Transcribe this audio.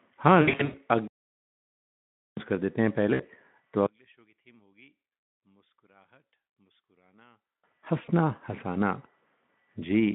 हाँ लेकिन अगले कर देते हैं पहले तो अगले शो की थीम होगी मुस्कुराहट मुस्कुराना हंसना हंसाना जी